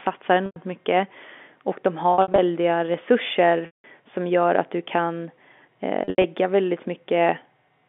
satsar enormt mycket och de har väldiga resurser som gör att du kan eh, lägga väldigt mycket